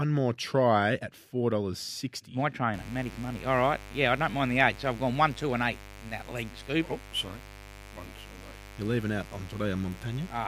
One more try at four dollars sixty. My trainer, Matty Money. All right, yeah, I don't mind the eight. So I've gone one, two, and eight in that leg scoop. Oh, sorry, one, two, and eight. You're leaving out on Montagna. Ah,